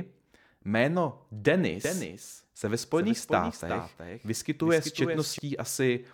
Jméno Dennis se ve Spojených státech vyskytuje s četností asi